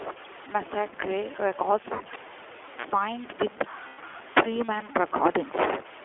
Massacre Records signed with Threeman Recordings.